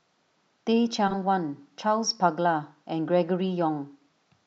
Teh Cheang Wan Charles Paglar and Gregory Yong